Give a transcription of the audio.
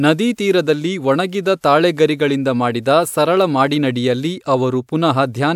ನದೀ ತೀರದಲ್ಲಿ ಒಣಗಿದ ತಾಳೆ ಗರಿಗಳಿಂದ ಮಾಡಿದ ಸರಳ ಮಾಡಿನಡಿಯಲ್ಲಿ ಅವರು ಪುನಃ